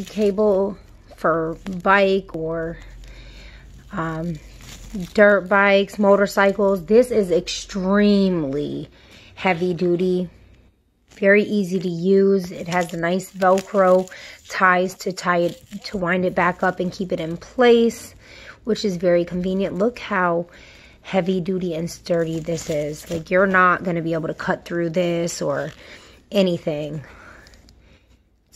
cable for bike or um, dirt bikes, motorcycles, this is extremely heavy duty. Very easy to use. It has the nice Velcro ties to tie it, to wind it back up and keep it in place, which is very convenient. Look how heavy duty and sturdy this is. Like you're not going to be able to cut through this or anything